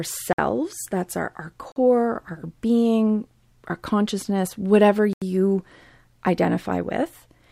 ourselves, that's our, our core, our being, our consciousness, whatever you identify with.